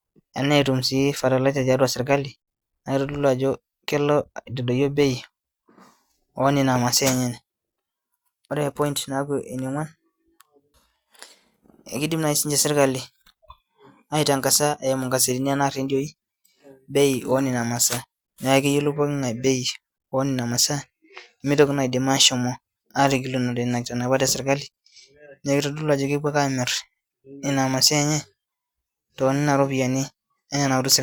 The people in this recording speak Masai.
enaa fertilizer tiatua sirkali naa kitodolu ajo kelo aitadoyio bei onena masaa enyenye ore point naaku eniong'uan ekidim naai sininche sirkali aitangasa eimu ingasetini enaa irrendioi bei onena masaa niaku keyiolou poking'ae bei onena masaa nemitoki naidim ashomo atigilunore ina nena kitanapat esirkali nekitodolu ajo kepuo ake amirr ina masia enye tonena ropiyiani enaa enautu sirkali.